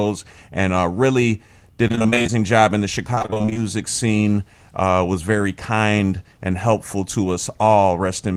goes, and uh, really did an amazing job in the Chicago music scene uh, was very kind and helpful to us all. Rest in